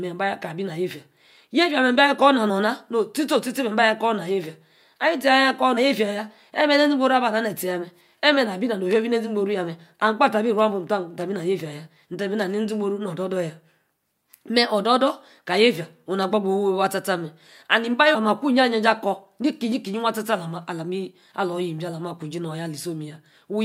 meh na. abí na yefíe yefie ama. mba ayor akor nah nor na otîe-tie-oti-tie mba ayor akor na. nor na. mba ayor akor yefia. yaa. emer-ne-ȝi-igboru orr abala. ne-tie yameh emer na bi nanor. ofio-fie yaa meh am-kpa tah abi ruu-abemi. mbi na yefia yaa. ina neri-igboru ame. meh okor odor-dor kali yefia onu na. gbobar. ifuu wey waa tsa-tsa. meh ande mba ayor-oro amerd akwa. ija-jie akor. nicki. yí. kíyí waa tsa-tsa. akor. alor yini jim na ma aku-iji nor yaa ali. somo. yaa. wu